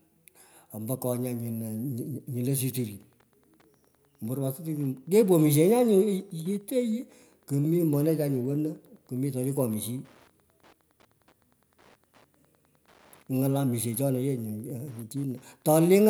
ombo kongur menechai lo kumiteni. kwomishiyi nyonu ye omishochoye lo ochono ato ling'ani